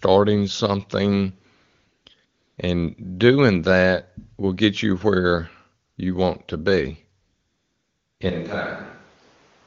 starting something. And doing that will get you where you want to be in time.